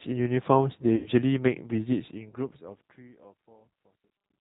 in uniforms they usually make visits in groups of three of four for safety